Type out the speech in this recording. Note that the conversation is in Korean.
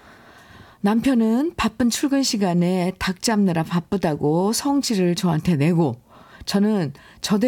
남편은 바쁜 출근 시간에 닭 잡느라 바쁘다고 성질을 저한테 내고 저는